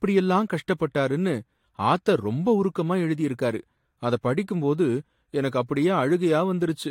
எப்படி எல்லாம் கஷ்டப்பட்டாருன்னு ஆத்தர் ரொம்ப உருக்கமா எழுதியிருக்காரு, அதைப் படிக்கும் போது எனக்கு அப்படியே அழுகையா வந்துருச்சு.